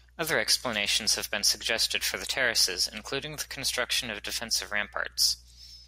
Other explanations have been suggested for the terraces, including the construction of defensive ramparts.